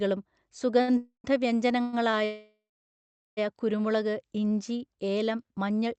സുഗന്ധവ്യഞ്ജനങ്ങളായ കുരുമുളക്, ഇഞ്ചി, ഏലം, മഞ്ഞൾ